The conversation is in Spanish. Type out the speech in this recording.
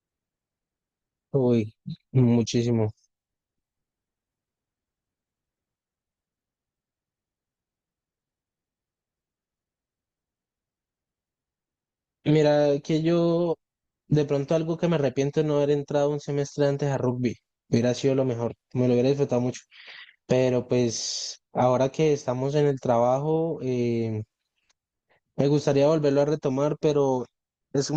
Uy, muchísimo. Mira, que yo de pronto algo que me arrepiento es no haber entrado un semestre antes a rugby. Hubiera sido lo mejor, me lo hubiera disfrutado mucho. Pero pues ahora que estamos en el trabajo, eh, Me gustaría volverlo a retomar, pero es